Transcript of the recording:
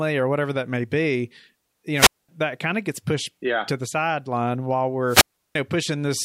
or whatever that may be you that that kind of gets pushed yeah. to the sideline while we're know pushing this